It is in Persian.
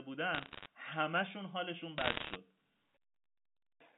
بودن همشون حالشون بد شد